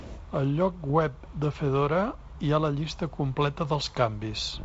Al lloc web de Fedora hi ha la llista completa dels canvis.